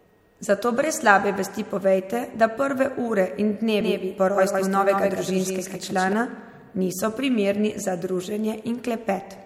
Zato brez slabe vesti povejte, da prve ure in dnevi po rojstvu novega družinskega člana, niso primerni za druženje in klepet.